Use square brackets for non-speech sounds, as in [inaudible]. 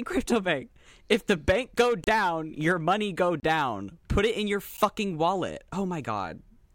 [laughs] crypto bank. If the bank go down, your money go down. Put it in your fucking wallet. Oh my god.